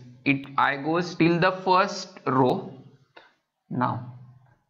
it i goes till the first row now